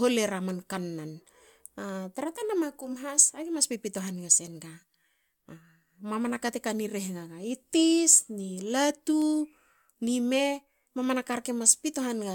hol era man kannan. A tra tana makum has age mas pipito hange senga mamana ka te kani rehna i tis. i latu ni me. mamana ka rke mas pito hange.